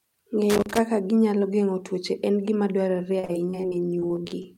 Ng'eyo kaka ginyalo geng'o tuoche en gima dwarore ahinya ne nyuogi.